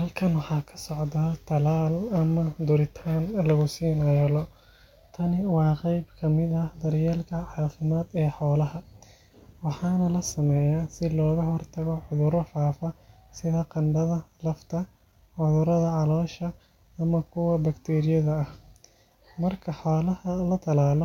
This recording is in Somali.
Halkan waxa ka socda tallaal ama duritaan lagu siinayo lo’. Tani waa qayb ka mid ah daryeelka caafimaad ee xoolaha, waxaana la sameeyaa si looga hortago cudurro faafa sida qandhada lafta, cudurrada caloosha ama kuwa bakteeriyada ah. Marka xoolaha la tallaalo,